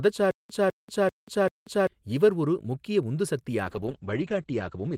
மதச்சார்பின்மையை இவர் ஒரு முக்கிய உந்து சக்தியாகவும், வழிகாட்டியாகவும்